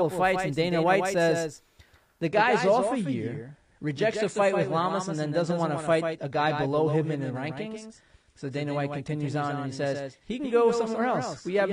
couple of fights. And Dana White says the guy's off a year, rejects a fight with Lamas, and then doesn't want to fight a guy below him in the rankings. So Dana White continues on and he says, he can go somewhere else. We have